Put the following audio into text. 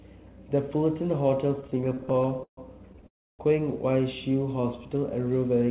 The Fullerton Hotel Singapore Kwong Wai Shiu Hospital and River Valley